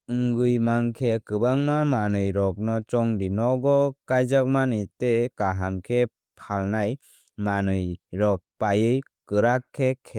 wngwi mankhe kwbangma manwirokno chongdi. Nogo kaijakmani tei kaham khe phalnai manwirok paiwi kwrak khe